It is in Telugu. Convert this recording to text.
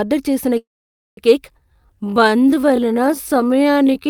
ఆర్డర్ చేసిన కేక్, బంద్ వలన సమయానికి డెలివరీ